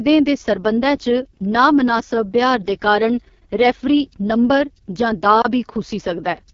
कायदें दे सरबंधै च नांमनासब ब्यहार दे कारण रेफरी नंबर जां दाऽ बी खुस्सी सकदा ऐ।